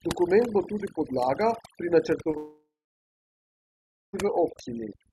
Dokument bo tudi podlaga pri načrtovanju v občini.